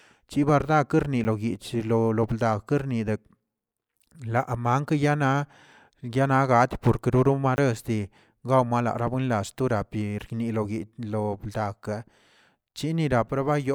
chibardakeə niloguich lo obrnarkadi la amakyana yana gat porke nolormabnat gawlama nenastori biet gni ligyit lo akə chinila parbayokeə